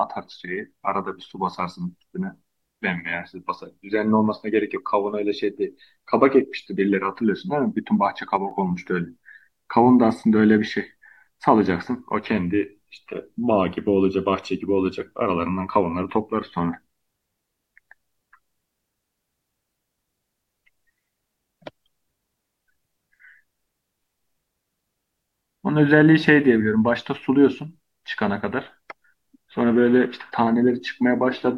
atar suya. Arada bir su basarsın üstüne. Bembeyazsız basar. Düzenli olmasına gerek yok. Kavun öyle şey değil. Kabak ekmişti birileri hatırlıyorsun değil mi? Bütün bahçe kabak olmuştu öyle. Kavun da aslında öyle bir şey. Salacaksın. O kendi işte bağ gibi olacak, bahçe gibi olacak. Aralarından kavunları toplarız sonra. Onun özelliği şey diyebiliyorum. Başta suluyorsun çıkana kadar. Sonra böyle işte taneleri çıkmaya başladığı